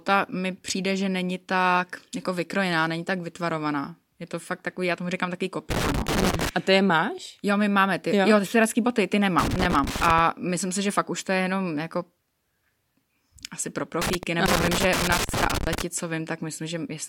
bota mi přijde, že není tak jako vykrojená, není tak vytvarovaná. Je to fakt takový, já tomu říkám takový kopita, no. Mm-hmm. A ty je máš? Jo, my máme ty. Jo, jo ty boty, ty nemám, nemám. A myslím si, že fakt už to je jenom jako asi pro profíky, nebo Aha. vím, že u nás třeba atleti, co vím, tak myslím, že jestli